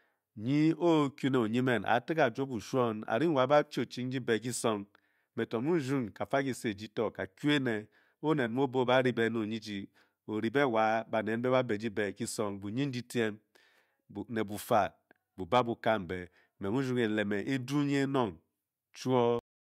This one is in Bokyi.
nye o-le oyemen aron wha ba chi o-chi ube okesung ka ku one ore he le oye ji boyen letem bo ba bo kam be adu inye